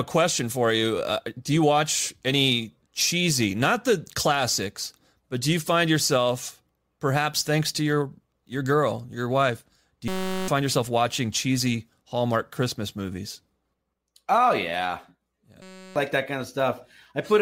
a question for you. Uh, do you watch any cheesy, not the classics, but do you find yourself, perhaps thanks to your your girl, your wife, do find yourself watching cheesy Hallmark Christmas movies? Oh yeah, yeah. like that kind of stuff. I put